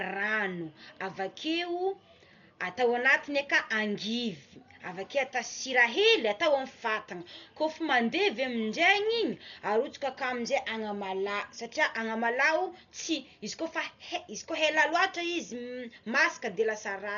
rano, avakeo atao anatigny aka angivy, avakeo atao sira hely atao amin'ny fatana, kôfa mandevy amindragny igny arotsaka ka amizay anamalah satria anamalaho tsy izy ko fa h izy ko hela loatra izy m masaka de lasa